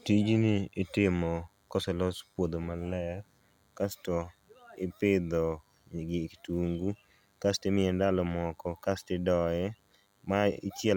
Tijni itimo koselos puodho maler kasto ipidho kitungu kasto imiye ndalo moko kasto idoye mae ichielo